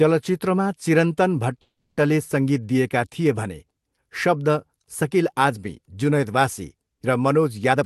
चलचित्रमा चिरन्तन भट्टले सङ्गीत दिएका थिए भने शब्द सकिल आजमी, जुनैद वासी र मनोज यादवले